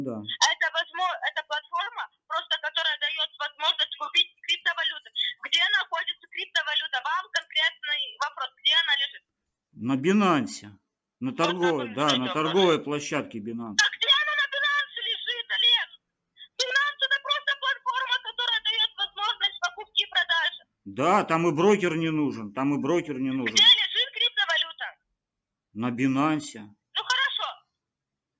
да. А На Бинансе. На ну, торговой, вот да, на торговой площадке Binance. где она на Binance лежит, Олег? Binance это просто платформа, которая дает возможность покупки и продажи. Да, там и брокер не нужен, там и брокер не нужен. Где лежит криптовалюта? На Бинансе. Ну хорошо.